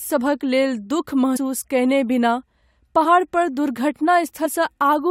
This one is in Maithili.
पीड़ितसभक लेल दुख महसूस कयने बिना पहाड़ पर दुर्घटनास्थलसँ आगू